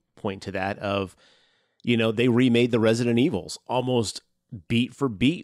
point to that of, you know, they remade the Resident Evils almost beat for beat,